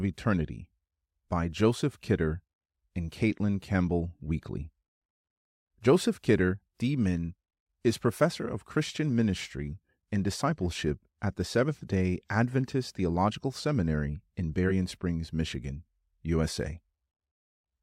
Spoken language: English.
Eternity by Joseph Kidder and Katelyn Campbell Weakley. Joseph Kidder, D-Min, is professor of Christian ministry and discipleship at the Seventh day Adventist Theological Seminary in Berrien Springs, Michigan, USA.